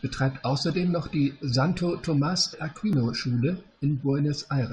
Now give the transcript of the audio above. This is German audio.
betreibt außerdem noch die Santo Tomás de Aquino Schule in Buenos